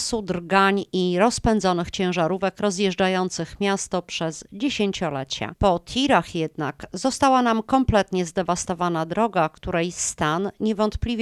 drgań i rozpędzonych ciężarówek rozjeżdżających miasto przez dziesięciolecia. Po tirach jednak została nam kompletnie zdewastowana droga, której stan niewątpliwie